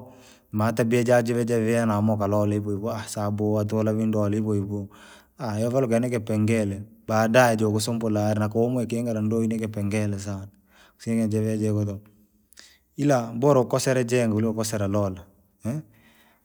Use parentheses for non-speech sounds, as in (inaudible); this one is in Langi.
maa tabia jaa jive javia namukalole hivohivo (hesitation) sababu wantu vala vindo wale hivohivo, (hesitation) yavaluke ni kipengere, baadae jogusumbula alinakumwike ingala ndo inakipengere sana. Isinga jeve jagula, ila bora ukosele jingi kuliko ukosele lola, (hesitation)